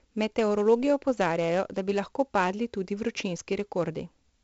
Meteorologi opozarjajo, da bi lahko padli tudi vročinski rekordi.